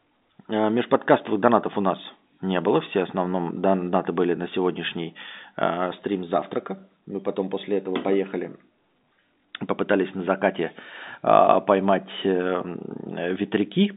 Э, межподкастовых донатов у нас не было. Все основном донаты были на сегодняшний э, стрим завтрака. Мы потом после этого поехали, попытались на закате э, поймать э, ветряки,